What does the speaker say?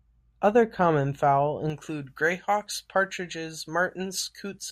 Other common fowl include grey hawks, partridges, martins, coots